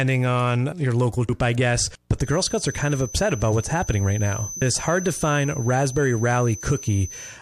on your local troop, I guess. But the Girl Scouts are kind of upset about what's happening right now. this hard to find raspberry rally cookie